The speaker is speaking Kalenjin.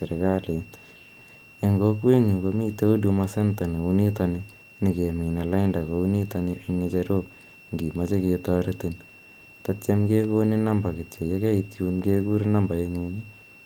serikalit. Eng' kokwenyu komitei ?cs) huduma center ne u nitani ne kemine lainda kou nitani eng' ng'echerok ngimache ketaretin tatiam kekonin namba kityo, ye keit yuun kekur nambarit ng'ung'